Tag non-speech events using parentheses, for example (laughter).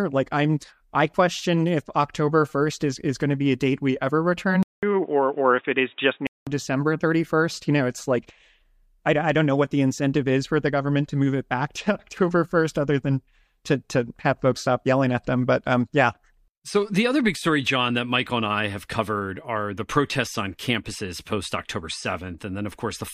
like I'm I question if October 1st is, is going to be a date we ever return to, or or if it is just now December 31st. You know, it's like I, I don't know what the incentive is for the government to move it back (laughs) to October 1st, other than to to have folks stop yelling at them. But um, yeah. So the other big story, Jon, that Michael and I have covered are the protests on campuses post October 7th, and then of course the